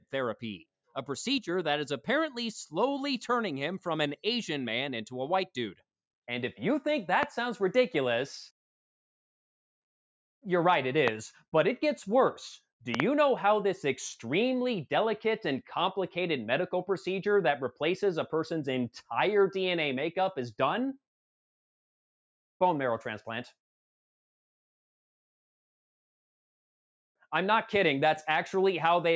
therapy, a procedure that is apparently slowly turning him from an Asian man into a white dude. And if you think that sounds ridiculous, you're right, it is, but it gets worse. Do you know how this extremely delicate and complicated medical procedure that replaces a person's entire DNA makeup is done? Bone marrow transplant. I'm not kidding, that's actually how they